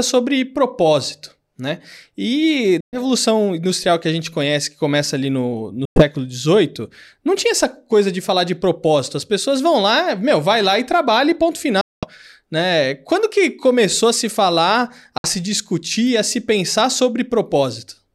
sobre propósito, né? E Revolução Industrial que a gente conhece, que começa ali no, no século XVIII, não tinha essa coisa de falar de propósito. As pessoas vão lá, meu, vai lá e trabalha e ponto final. Né? Quando que começou a se falar, a se discutir, a se pensar sobre propósito?